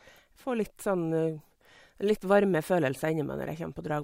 Får litt sånn litt varme følelser inni meg når jeg kjem på